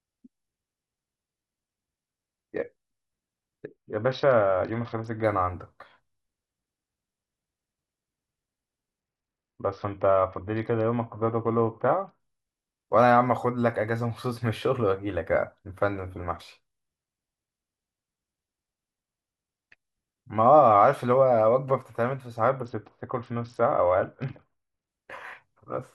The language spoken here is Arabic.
يا يا باشا يوم الخميس الجاي انا عندك بس فانت فضلي كده يومك والجو ده كله وبتاع وانا يا عم اخد لك اجازه مخصوص من الشغل واجي لك نفنن في المحشي ما اه عارف اللي هو وجبه بتتعمل في ساعات بس انت بتاكل في نص ساعه او اقل بس